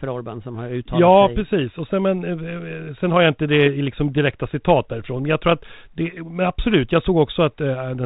för Orbán som har uttalat ja, sig. Ja, precis. Och sen, men, eh, eh, sen har jag inte det i liksom direkta citat därifrån. Men jag tror att det, men absolut, jag såg också att äh, den